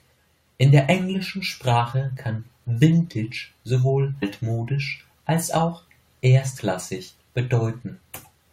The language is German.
In der englischen Sprache kann "Vintage" sowohl „altmodisch“ als auch „erstklassig“ bedeuten.